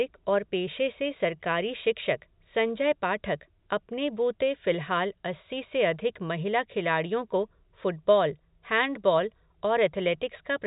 और पेशे से सरकारी शिक्षक, संजय पाठक, अपने बूते फ़िलहाल अस्सी से अधिक महिला खिलाड़ियों को फ़ुटबॉल, हैंडबॉल, और एथलेटिक्स का